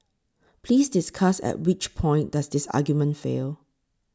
please discuss at which point does this argument fail